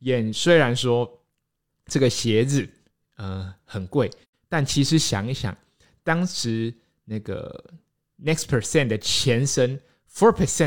也虽然说这个鞋子呃很贵，但其实想一想，当时那个 Next Percent 的前身 Four Percent